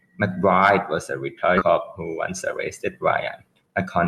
MacBride was a retired cop who once arrested Ryan, a con